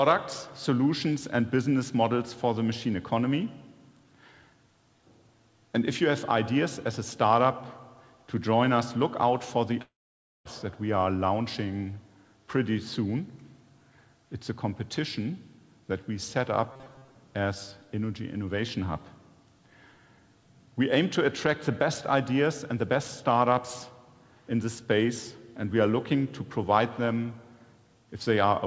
products, solutions, and business models for the machine economy. And if you have ideas as a startup to join us, look out for the that we are launching pretty soon. It's a competition that we set up as Energy Innovation Hub. We aim to attract the best ideas and the best startups in this space, and we are looking to provide them, if they are